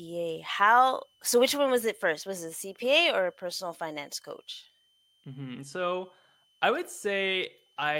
How so which one was it first? Was it a CPA or a personal finance coach? Mm-hmm. So I would say I